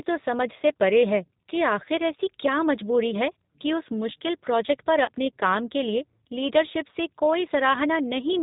तो समझ से परे है कि आख़िर ऐसी क्या मजबूरी है कि उस मुश्किल प्रोजेक्ट पर अपने काम के लिए लीडरशिप से कोई सराहना नहीं